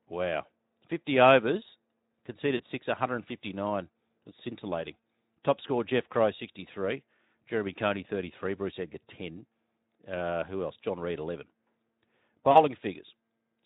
Wow. 50 overs, conceded 6, 159. It's scintillating. Top score, Jeff Crowe, 63. Jeremy Coney, 33. Bruce Edgar, 10. Uh, who else? John Reid, 11. Bowling figures.